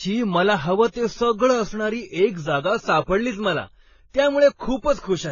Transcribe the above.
मला हवं ते सगळं असणारी एक जागा सापडलीच मला, त्यामुळे खूपच खुश